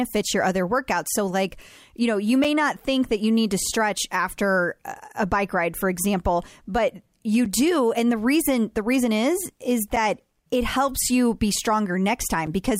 benefits your other workouts. So like you know you may not think that you need to stretch after a bike ride, for example, but you do and the reason the reason is is that it helps you be stronger next time because